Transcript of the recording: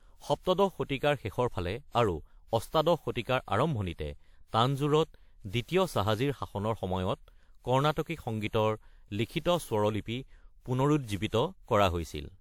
সপ্তদশ শতিকাৰ শেষৰ ফালে আৰু অষ্টাদশ শতিকাৰ আৰম্ভণিতে, তাঞ্জোৰত দ্বিতীয় শাহাজীৰ শাসনৰ সময়ত কৰ্ণাটকী সংগীতৰ লিখিত স্বৰলিপি পুনৰুজ্জীৱিত কৰা হৈছিল।